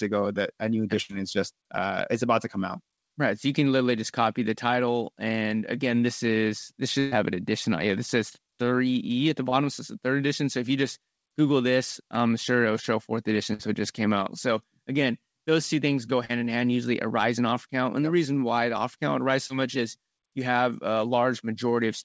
ago that a new edition is just uh, is about to come out. Right, so you can literally just copy the title, and again, this is this should have an edition. Yeah, this says three E at the bottom, so it's the third edition. So if you just Google this, I'm um, sure it'll show fourth edition, so it just came out. So again, those two things go hand in hand. Usually, a rise in offer count, and the reason why the offer count rise so much is you have a large majority of